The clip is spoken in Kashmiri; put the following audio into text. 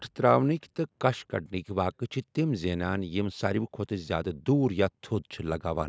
ترٛاوٕنٕک تہٕ کَش کَڑنٕک واقعہٕ چھِ تِم زینان یِم ساروِی کھۄتہٕ زِیٛادٕ دوٗر یا تَھود چھِ لگاوان۔